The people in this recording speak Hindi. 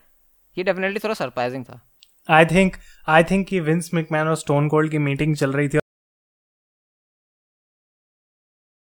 ये डेफिनेटली थोड़ा सरप्राइजिंग था आई थिंक आई थिंक कि विंस मिकमैन और स्टोन कोल्ड की मीटिंग चल रही थी यार